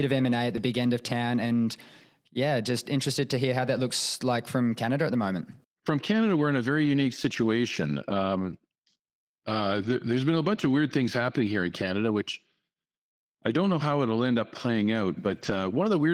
of M&A at the big end of town and yeah, just interested to hear how that looks like from Canada at the moment. From Canada, we're in a very unique situation. Um, uh, th- there's been a bunch of weird things happening here in Canada, which I don't know how it'll end up playing out. But uh, one of the